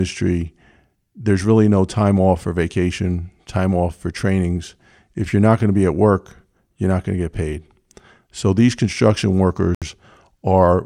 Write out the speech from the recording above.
industry, there's really no time off for vacation, time off for trainings. If you're not going to be at work, you're not going to get paid. So these construction workers are